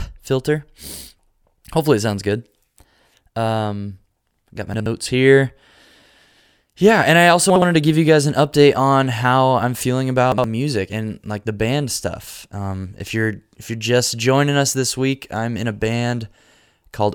filter. Hopefully it sounds good. Um, got my notes here. Yeah, and I also wanted to give you guys an update on how I'm feeling about music and like the band stuff. Um, if you're if you're just joining us this week, I'm in a band called